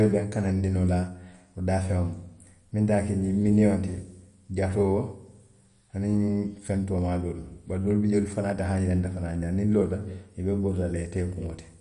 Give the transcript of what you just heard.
le be n kanandi noo la wo daafeŋo ma, miŋ taata miniyaŋo ti, jatoo, aniv feŋ toomaalu, bari doolu bi jee wolu te haañi la nte fanaa ñaa niŋ n loota, i bori la le, i ye taa i kuŋo ti